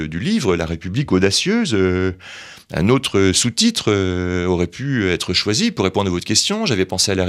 livre, La République audacieuse. Un autre sous-titre euh, aurait pu être choisi pour répondre à votre question. J'avais pensé à la